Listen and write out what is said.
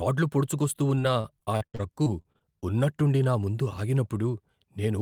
రాడ్లు పోడుచుకొస్తూ ఉన్న ఆ ట్రక్కు ఉన్నట్టుండి నా ముందు ఆగినప్పుడు నేను